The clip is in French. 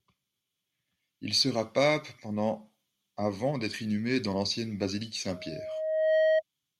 Il sera pape pendant avant d'être inhumé dans l'ancienne basilique Saint-Pierre.